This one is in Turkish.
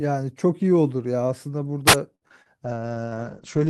Yani çok iyi olur ya. Aslında burada eee, şöyle